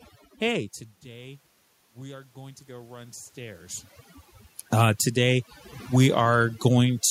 hey, today we are going to go run stairs. Uh, today we are going